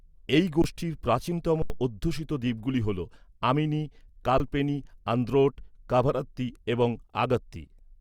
এই গোষ্ঠীর প্রাচীনতম অধ্যুষিত দ্বীপগুলি হল আমিনি, কালপেনি আন্দ্রোট, কাভারাত্তি এবং আগাত্তি।